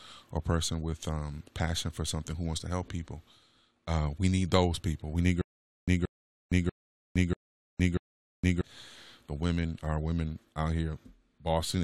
or a person with um, passion for something who wants to help people. Uh, we need those people. We need girl the women. Our women out here bossing